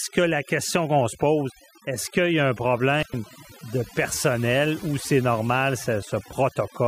que la question qu'on se pose, est-ce qu'il y a un problème de personnel ou c'est normal ce, ce, protocole?